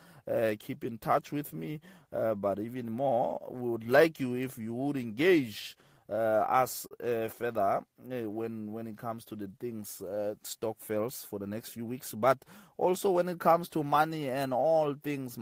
uh, keep in touch with me. Uh, but even more, we would like you if you would engage uh, us uh, further uh, when when it comes to the things uh, stockvels for the next few weeks but also when it comes to money and all things